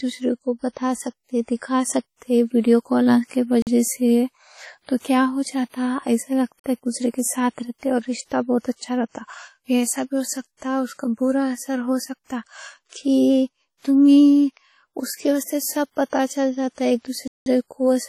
دوسرے کو بتا سکتے، دکھا سکتے، ویڈیو کالاں کے وجہ سے۔ تو کیا ہو جاتا، ایسا لگتا کہ دوسرے کے ساتھ رہتے، اور رشتہ بہت اچھا رہتا۔ یہ ایسا بھی ہو سکتا، اس کا بُرا اثر ہو سکتا کہ تمہیں اس کے واسطے سب پتا چل جاتا۔ ایک دوسرے کو ایسا